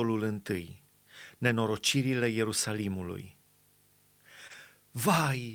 1. Nenorocirile Ierusalimului. Vai,